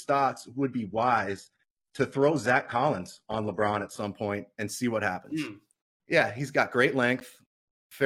Stotts would be wise to throw Zach Collins on LeBron at some point and see what happens. Mm. Yeah, he's got great length,